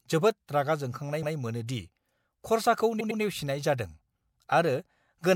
जोबोद रागा जोंखांनाय मोनो दि खरसाखौ नेवसिनाय जादों, आरो